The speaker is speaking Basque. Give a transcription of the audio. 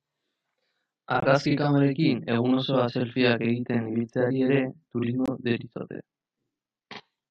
Argazki kamerekin egun osoa selfieak egiten ibiltzeari ere turismo deritzote.